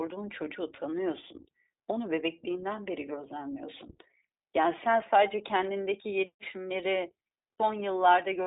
doğurduğun çocuğu tanıyorsun. Onu bebekliğinden beri gözlemliyorsun. Yani sen sadece kendindeki gelişimleri son yıllarda